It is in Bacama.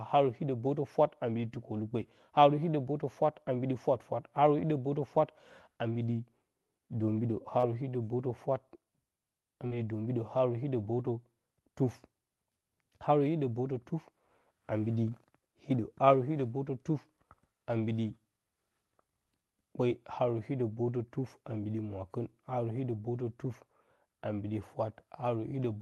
haarə hiɗə bəwtə fwat a mbiɗi tukolukpe, haarə hidə bəwtə fwat a mbiɗi fwafwat, haarə hiɗə bəwtə fwat a mbidi dombiɗə, haarə hiɗə bəwtə fwat ambiɗi dombiɗə, haarə hidə bəwtə tuf. Haarə hiɗə bəwtə tuf a mbiɗi hiɗə, haarə hiɗə bəwtə tuf a mbiɗi kpe, haarə hiɗə bətə tuf a mbiɗi mwakɨ, haarə hiɗə bəwtə tuf a mbiɗi fwat, haarə hiɗə